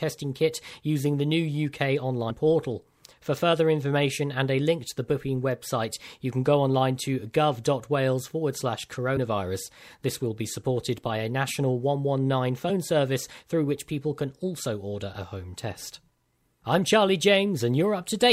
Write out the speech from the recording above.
testing kit using the new UK online portal. For further information and a link to the booking website, you can go online to gov.wales forward slash coronavirus. This will be supported by a national 119 phone service through which people can also order a home test. I'm Charlie James, and you're up to